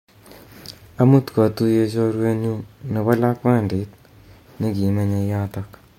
Amut kwatuye chorwennyu nepo lakwandit nekimenyei yotok